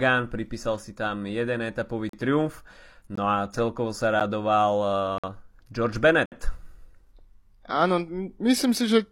Sagan, pripísal si tam jeden etapový triumf. No a celkovo sa radoval eh, George Bennett. Áno, myslím si, že